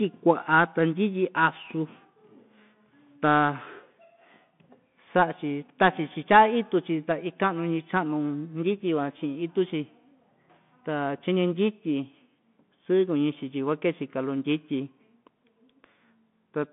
kua'a ta ndyityi asu ta sa'a‑chi tachi‑chi cha'a itu‑chi ta iin ka'nu‑ñi cha'nu ndyityi van chi'in itu‑chi ta chiñi ndyityi sɨɨ kuñi‑chi tyi kuakee‑chi kalu ndyityi ta